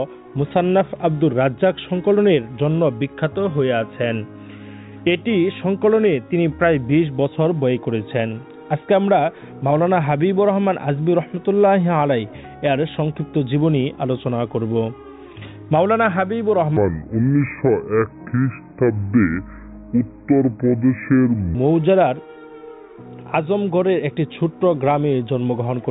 মুসান্নাফ আব্দুর রাজ্জাক সংকলনের জন্য বিখ্যাত হয়ে আছেন এটি সংকলনে তিনি প্রায় ২০ বছর বই করেছেন আজকে আমরা মাওলানা হাবিব রহমান আজমি রহমতুল্লাহ আলাই এর সংক্ষিপ্ত জীবনী আলোচনা করব মাওলানা হাবিব রহমান উনিশশো এক খ্রিস্টাব্দে উত্তরপ্রদেশের মৌজারার আজমগড়ের একটি ছোট্ট গ্রামে জন্মগ্রহণ